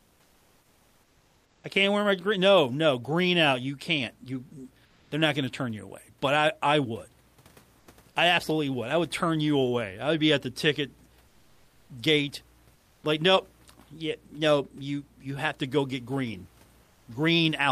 I can't wear my green. No, no, green out. You can't. You, they're not going to turn you away. But I, I would. I absolutely would. I would turn you away. I would be at the ticket gate like nope, yeah, no, you you have to go get green, green